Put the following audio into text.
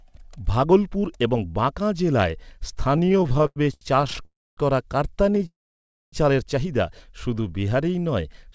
ভাগলপুর এবং বাঁকা জেলায় স্থানীয়ভাবে চাষ করা কাতার্নি চালের চাহিদা শুধু বিহারেই নয়,